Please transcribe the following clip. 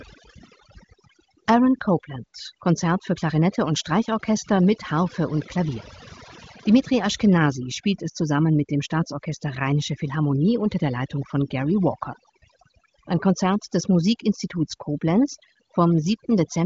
Aaron Copland, Konzert für Klarinette und Streichorchester mit Harfe und Klavier. Dimitri Ashkenazi spielt es zusammen mit dem Staatsorchester Rheinische Philharmonie unter der Leitung von Gary Walker. Ein Konzert des Musikinstituts Koblenz vom 7. Dezember